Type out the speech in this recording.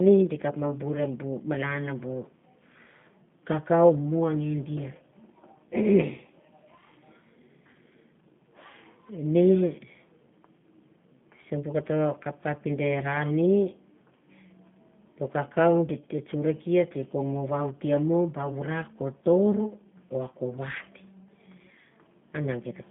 ni di kap ba bur e malan bu kakau muo nge dia ini simbu katokapkapdera ni bu kakau di te tsaorkia ate ko mo voute mo ba vura a kol tour o a ko vati, ana gat te ko